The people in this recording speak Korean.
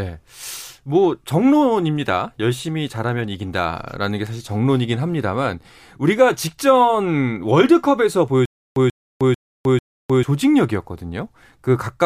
네. 뭐 정론입니다. 열심히 잘하면 이긴다라는 게 사실 정론이긴 합니다만 우리가 직전 월드컵에서 조직력이었거든요. 그 각각의